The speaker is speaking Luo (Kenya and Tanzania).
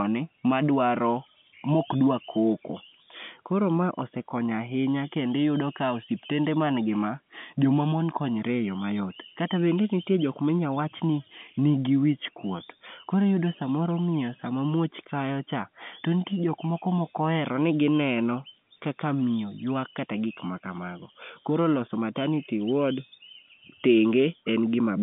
koni, mokdwa koko. Koro ma osekonyo ahinya kendo iyudo ka osiptende man gi ma, joma mon konyre e yo mayot. Kata bedni nitie jok minya wachni nigi wichkuot, koro iyudo miyo sama muoch kayocha, to nitie jok moko moohero ni gineno kaka miyo ywak kata gik makamago. Koro loso maternity ward tenge en gimaber